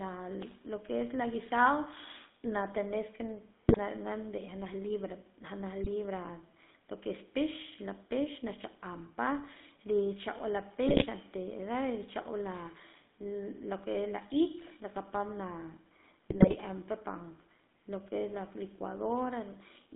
lo que es la guisado na tenes que na naam janaj libra janaj libra lo que es pix la pix na chaq'am pa richaq' wa la pix oontera richaq' wa lo que es la iik ri qapaam na ye'eem pa pan lo que es la licuadora